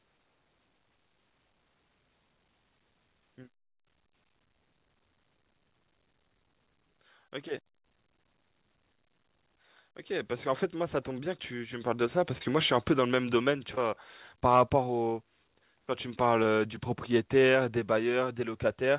Mm. Ok, ok, parce qu'en fait, moi, ça tombe bien que tu, tu me parles de ça, parce que moi, je suis un peu dans le même domaine, tu vois, par rapport au... Quand tu me parles euh, du propriétaire, des bailleurs, des locataires,